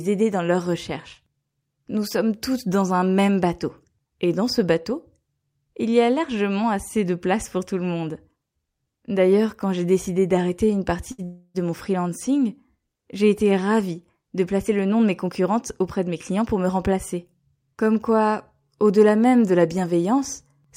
aider dans leurs recherches. Nous sommes toutes dans un même bateau. Et dans ce bateau, il y a largement assez de place pour tout le monde. D'ailleurs, quand j'ai décidé d'arrêter une partie de mon freelancing, j'ai été ravie de placer le nom de mes concurrentes auprès de mes clients pour me remplacer. Comme quoi, au-delà même de la bienveillance,